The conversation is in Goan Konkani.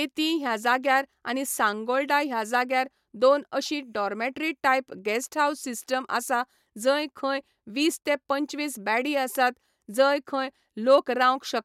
बेतीं ह्या जाग्यार आनी सांगोळडा ह्या जाग्यार दोन अशीं dormitory type guest house system आसा जंय खंय वीस ते पंचवीस बॅडी आसात, जंय खंय लोक रावंक